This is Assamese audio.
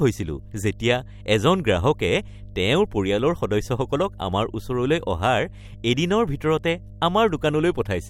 হৈছিলোঁ যেতিয়া এজন গ্ৰাহকে তেওঁৰ পৰিয়ালৰ সদস্যসকলক আমাৰ ওচৰলৈ অহাৰ এদিনৰ ভিতৰতে আমাৰ দোকানলৈ পঠাইছিল।